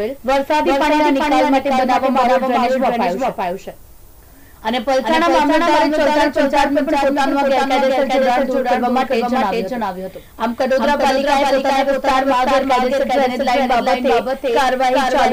આવેલ વરસાદી પાણીના નિકાલ માટે બનાવવામાં આવેલ ડ્રેનેજમાં અપાયું છે અને પલસાણા મામલતદારે ચલથાણ પંચાયતને પણ પોતાનું આ ગેરકાયદેસર જોડાણ દૂર કરવા માટે જણાવ્યું હતું આમ કડોદરા પાલિકાએ પોતાના વિસ્તારમાં ગેરકાયદેસર ડ્રેનેજ લાઇન બાબતે કાર્યવાહી